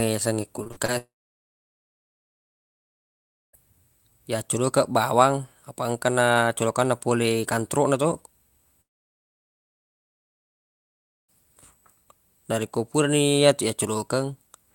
yasengnge kulkas yaccolokeng bawang apaq engka na colokanna pole kantoroq na to narekko purani yatuq yaccolokeng